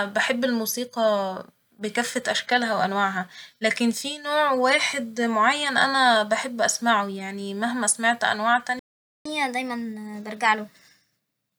بحب الموسيقى بكافة أشكالها وأنواعها لكن في نوع واحد معين أنا بحب أسمعه يعني مهما سمعت أنواع تانية دايما برجعله